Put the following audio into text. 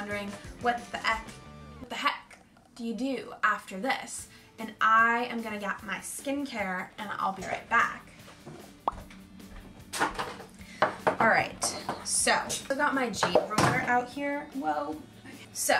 wondering, what the heck, what the heck do you do after this? And I am gonna get my skincare and I'll be right back. All right, so got my jade roller out here. Whoa. So